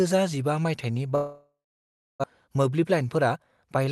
2015 मायथाइनि मोब्लिब लाइनफोरा